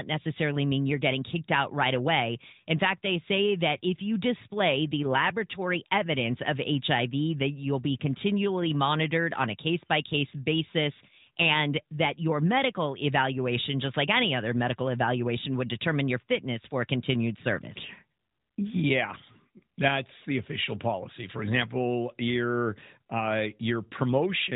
necessarily mean you're getting kicked out right away. In fact, they say that if you display the laboratory evidence of HIV, that you'll be continually monitored on a case by case basis and that your medical evaluation, just like any other medical evaluation, would determine your fitness for continued service. Yeah. That's the official policy. For example, your uh, your promotion